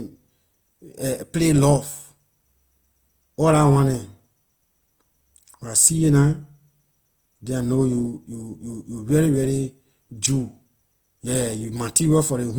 play love all dah one dem when I see aay nah then I know you really really jue yeah you material for ley